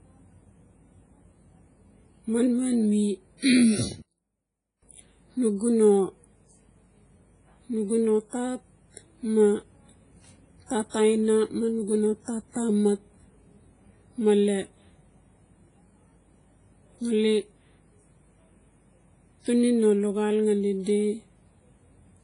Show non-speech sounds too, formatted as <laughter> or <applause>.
<hesitation> manman mi <noise> nugu no nugu no tat ma tat aina ma nugu no tat tamat male ngali tuni no luxaal ngali si